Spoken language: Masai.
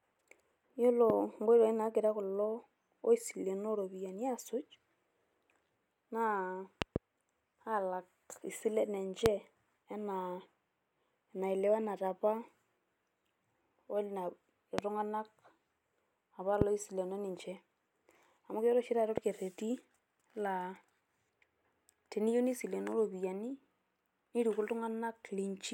Yiolo inkoitoi naagira kulo oisilenoo irropiyiani aasuj naa aalak isilen enche enaa enaelewanate apa o ina tung`anak apa oisileno ninche. Amu keetae oshi taata olkereti laa teniyieu nisilenoo iropiyiani niriku iltung`anak linchi